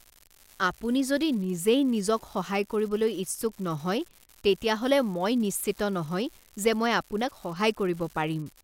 আপুনি যদি নিজেই নিজক সহায় কৰিবলৈ ইচ্ছুক নহয় তেতিয়াহ'লে মই নিশ্চিত নহয় যে মই আপোনাক সহায় কৰিব পাৰিম।